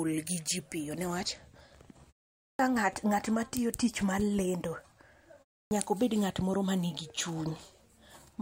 ol gi ji piyo ne wach ka ngat ngat ma tiyo tich mar kendo nyaka obed ngat man gi chuny